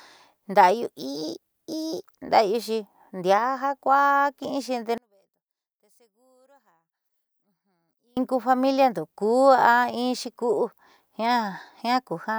nda'ayu i i nda'ayuxi ndiaa ja kuaa ki'iixi ndee nuuve'endo tee seguro ja in ku familiando kuu a inxi ku'u jiaa ku